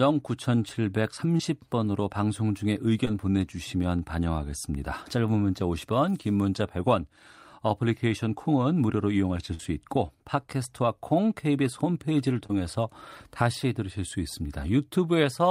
9730번으로 방송 중에 의견 보내주시면 반영하겠습니다. 짧은 문자 50원, 긴 문자 100원, 어플리케이션 콩은 무료로 이용하실 수 있고 팟캐스트와 콩 KBS 홈페이지를 통해서 다시 들으실 수 있습니다. 유튜브에서